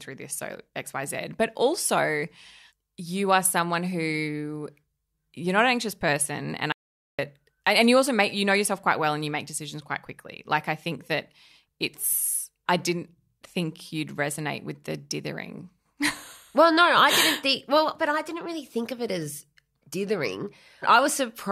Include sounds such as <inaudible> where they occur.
through this, so XYZ. But also, you are someone who you're not an anxious person. And that and, you also make you know yourself quite well and you make decisions quite quickly like i think that it's i didn't think you'd resonate with the dithering <laughs> well no i didn't think well but i didn't really think of it as dithering i was